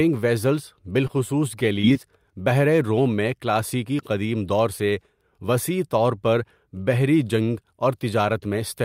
vessels, بالخصوص galleys, بحیرہ روم میں کلاسیکی قدیم دور سے وسيع طور پر بحری جنگ اور تجارت میں